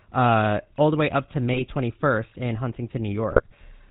uh, all the way up to May 21st in Huntington, New York.